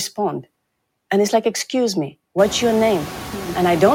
respond. And it's like, excuse me, what's your name? Mm. And I don't